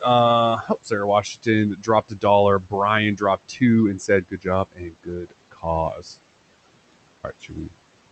Uh, oh, Sarah Washington dropped a dollar. Brian dropped two and said, "Good job and good cause." All right. Should we?